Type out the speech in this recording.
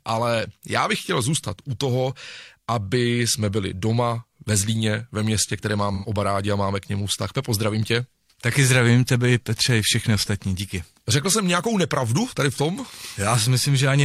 ale já bych chtěl zůstat u toho, aby jsme byli doma, ve Zlíně, ve městě, které máme oba rádi a máme k němu vztah. Pepo, zdravím tě. Taky zdravím tebe i Petře i všechny ostatní, díky. Řekl jsem nějakou nepravdu tady v tom? Já si myslím, že ani